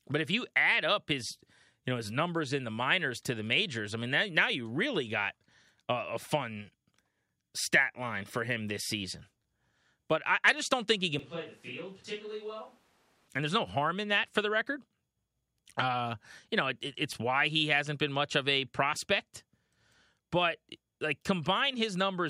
But if you add up his, you know, his numbers in the minors to the majors, I mean, that, now you really got a, a fun stat line for him this season. But I, I, just don't think he can play the field particularly well. And there's no harm in that for the record. Uh, you know, it, it's why he hasn't been much of a prospect. But like combine his numbers